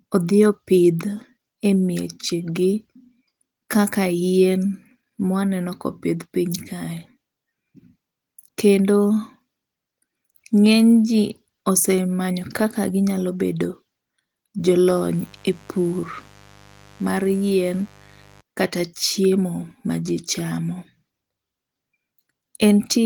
odhi opidh e mieche gi kaka yien mwaneno kopidh piny kae. Kendo ng'eny ji oosemanyo kaka ginyalo bedo jolony e pur mar yien kata chiemo ma ji chamo. En